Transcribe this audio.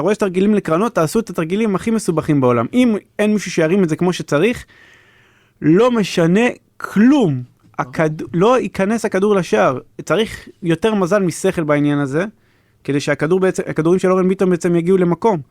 רואה שתרגילים לקרנות, תעשו את התרגילים הכי מסובכים בעולם. אם אין מישהו שירים את זה כמו שצריך, לא משנה כלום. הכד... לא ייכנס הכדור לשער. צריך יותר מזל משכל בעניין הזה, כדי שהכדורים שהכדור בעצם... של אורן ביטון בעצם יגיעו למקום.